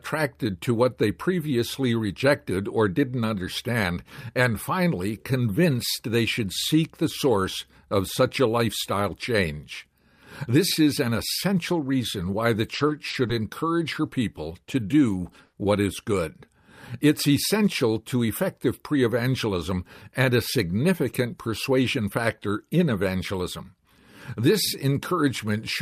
attracted to what they previously rejected or didn't understand, and finally convinced they should seek the source of such a lifestyle change. This is an essential reason why the church should encourage her people to do what is good. It's essential to effective pre evangelism and a significant persuasion factor in evangelism. This encouragement should